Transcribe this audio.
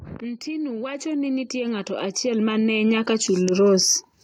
Ntinu wacho ni nitie ng'ato achiel mane nyaka chul - Ross.